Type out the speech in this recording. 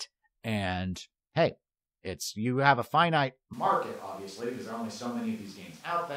And hey, it's you have a finite market, obviously, because there are only so many of these games out